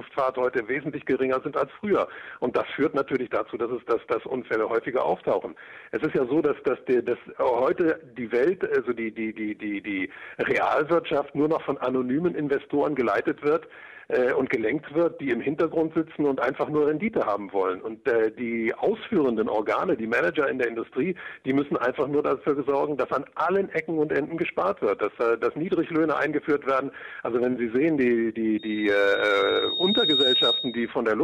Luftfahrt heute wesentlich geringer sind als früher früher. Und das führt natürlich dazu, dass es, dass, dass Unfälle häufiger auftauchen. Es ist ja so, dass, dass, die, dass heute die Welt, also die, die, die, die, die Realwirtschaft nur noch von anonymen Investoren geleitet wird, äh, und gelenkt wird, die im Hintergrund sitzen und einfach nur Rendite haben wollen. Und äh, die ausführenden Organe, die Manager in der Industrie, die müssen einfach nur dafür sorgen, dass an allen Ecken und Enden gespart wird, dass, äh, dass Niedriglöhne eingeführt werden. Also wenn Sie sehen, die, die, die äh, äh Untergesellschaften, die von der